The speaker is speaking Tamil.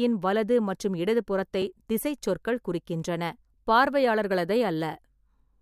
வலது மற்றும் இடதுபுறத்தை திசைச் சொற்கள் குறிக்கின்றன, பார்வையாளர்களதை அல்ல.